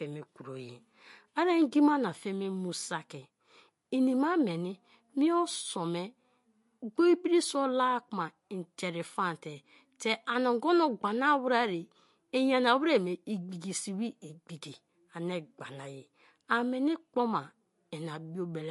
me kroye; ai ngi ma na fe me mu saki ini ma meni mie sun me gbor biri so la ku ma i deri faan te te ani ogono gbana were i nyana were igbiki sibi igbiki ani gbana ye ani meni kpoma ina bio belema